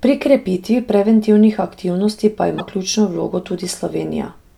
Pri krepitvi preventivnih aktivnosti pa ključno vlogo tudi Slovenija.